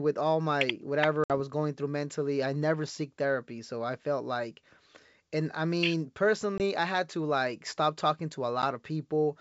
with all my whatever I was going through mentally, I never seek therapy. So I felt like and I mean, personally, I had to like stop talking to a lot of people